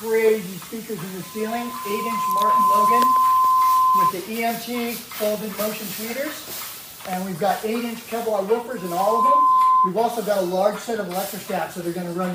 crazy speakers in the ceiling, eight-inch Martin Logan with the EMT folded motion tweeters, and we've got eight-inch Kevlar woofers in all of them. We've also got a large set of electrostats that are going to run the